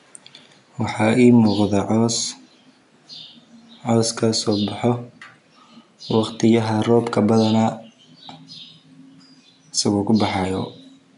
Waxa ii muuqda cows, cowskas oo boxo waqtiyada robka asago Cawska wuxuu